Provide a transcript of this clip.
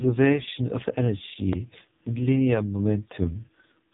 Conservation of energy and linear momentum